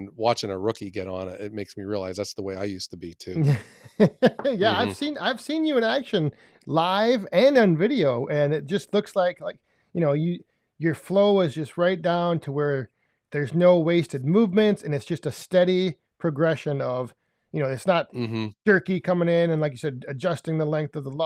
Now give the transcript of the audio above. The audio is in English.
watching a rookie get on it, it makes me realize that's the way I used to be too. yeah, mm-hmm. I've seen I've seen you in action live and on video, and it just looks like like you know you your flow is just right down to where there's no wasted movements, and it's just a steady progression of you know it's not mm-hmm. jerky coming in and like you said adjusting the length of the